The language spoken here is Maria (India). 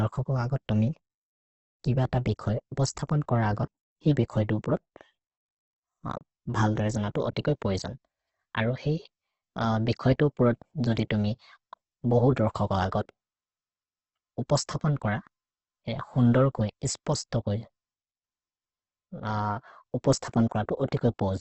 द्रख क अगद् तमिल्, किबत बिखोय्, उपस्थपन् कर अगद् हि बिखोय् दु पुरत्, भल् द्रजनतु ओतिकोय् पोएजन्। अरो हि बिखोय् दु पुरत्, जोदि तुमि बहुर् द्रख क अगद्, उपस्थपन् कर, होन्दोर् कोइ, इस्पस्तो कोइ, उपस्थपन् करतु ओतिकोय् पोएजन्।